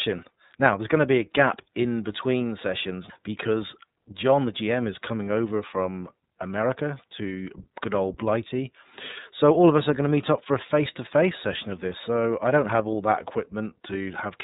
Now, there's going to be a gap in between sessions because John, the GM, is coming over from America to good old Blighty. So all of us are going to meet up for a face to face session of this. So I don't have all that equipment to have